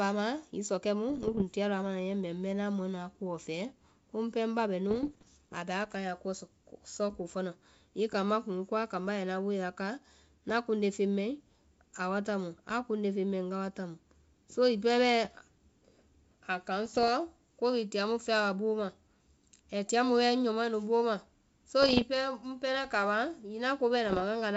ma, hiŋi sɔkɛ mu ŋkuŋ toa lɔɔ a mana niyɛ mbɛ mu bɛ ŋna mɔɛ a kolɔ fɛɛ, komu pɛɛ ŋbá bɛ núu, a bɛ a aa kaŋɛ sɔ ko fɔna, hiŋi kambá kuŋ ŋ kɔa kambá a ŋna way laká, ŋna kuŋnde feŋ mai a wa tamu, a kuŋnde feŋ mai ŋga wa ta mu. So hiŋi pɛɛ bɛɛ a kaŋ sɔɔ, ko bhii i tia mu fɛa wa boo ma. ai tia mu bɛ ŋ nyɔmɔɛ nu boo ma, so hiŋi pɛɛ ŋ pɛɛ ŋna kaama hiŋi ŋna ko bɛna ma ŋgaga